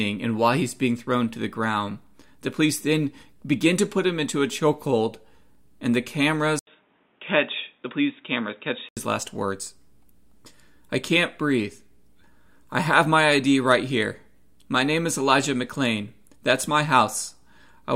and why he's being thrown to the ground. The police then begin to put him into a chokehold, and the cameras catch the police cameras catch his last words. I can't breathe. I have my ID right here. My name is Elijah McClain. That's my house. I